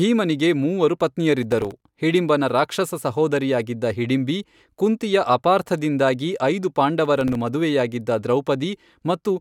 ಭೀಮನಿಗೆ ಮೂವರು ಪತ್ನಿಯರಿದ್ದರು, ಹಿಡಿಂಬನ ರಾಕ್ಷಸ ಸಹೋದರಿಯಾಗಿದ್ದ ಹಿಡಿಂಬಿ, ಕುಂತಿಯ ಅಪಾರ್ಥದಿಂದಾಗಿ ಐದು ಪಾಂಡವರನ್ನು ಮದುವೆಯಾಗಿದ್ದ ದ್ರೌಪದಿ, ಮತ್ತು